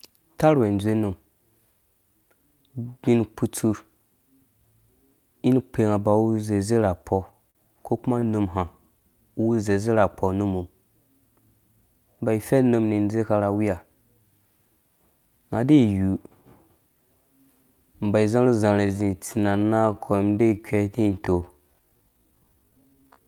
Itar uwɛɛ ĩdzowe unum ubinkutsu, ing ukpenga uba uwu uzeze rakpo uko kuma unum ha uwu uzeze rakp nba ifɛn unum nibai idzeka ra awiya unga ade iyiwu ĩba izãrhã uzazha izĩ itsĩ na ananf ukɔ ide ikpɛting itok,